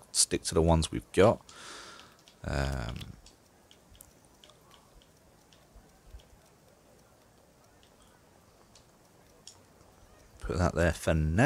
stick to the ones we've got. Um, Put that there for